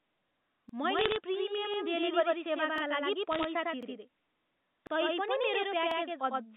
मैले premium delivery सेवाका लागि पैसा तिरेँ, तैपनि मेरो प्याकेज अझै